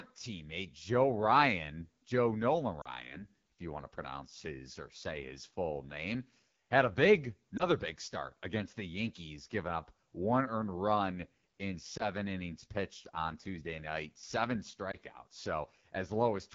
teammate, Joe Ryan, Joe Nolan Ryan, if you want to pronounce his or say his full name, had a big, another big start against the Yankees, giving up one earned run in seven innings pitched on Tuesday night, seven strikeouts. So as low as